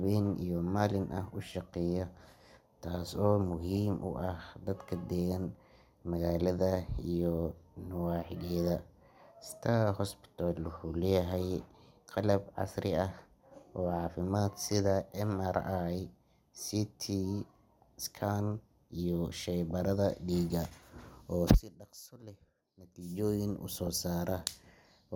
habeen iyo maalin ah u shaqeeya, taas oo muhiim u ah dadka degan magaalada iyo nawaaxigeeda. Star Hospital wuxuu leeyahay qalab casri ah oo caafimaad sida MRI, CT scan, iyo shaybaarrada dhiigga oo si dhakhso leh natiijooyin u soo saara.